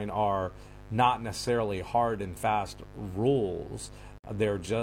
are not necessarily hard and fast rules. They're just